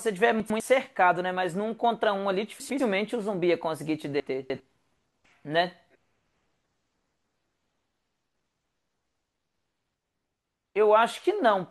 você estiver muito cercado, né, mas num contra um ali, dificilmente o zumbi ia conseguir te deter, né? Eu acho que não,